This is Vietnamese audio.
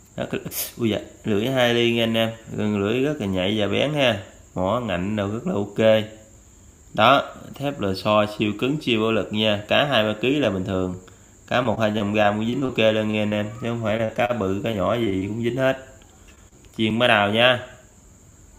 Đó, Ui dạ, lưỡi 2 ly nha anh em, gần lưỡi rất là nhạy và bén ha. Mỏ ngạnh đâu rất là ok. Đó, thép lò xo siêu cứng siêu vô lực nha, cá 2 3 kg là bình thường. Cá 1 200 g cũng dính ok luôn nha anh em, chứ không phải là cá bự cá nhỏ gì cũng dính hết. Chiên bắt đầu nha.